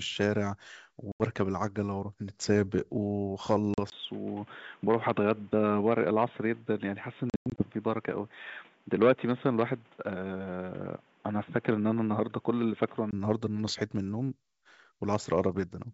الشارع واركب العجله واروح نتسابق واخلص وبروح اتغدى وارق العصر جدا يعني حاسس ان اليوم كان فيه بركه قوي دلوقتي مثلا الواحد آه انا فاكر ان انا النهارده كل اللي فاكره عن النهارده ان انا صحيت من النوم والعصر قرب جدا أهو،